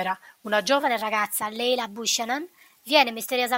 una giovane ragazza, Leila Buchanan, viene misteriosamente